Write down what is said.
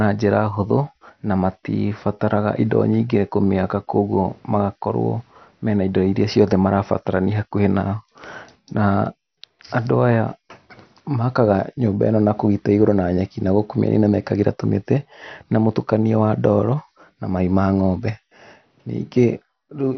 na njĩra hũthũ na matibataraga indo nyingĩ kũmĩaka, koguo magakorwo mena indo ciothe irĩa marabatarania, kwĩ na na, andũ aya makaga nyumba ĩno na kũu igũrũ na nyeki na gũkũ mĩena-inĩ mekĩraga tũmĩtĩ na mũtukanio wa ndoro na mai ma ng'ombe. Ningĩ